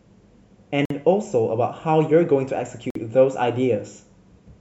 and also about how you're going to execute those ideas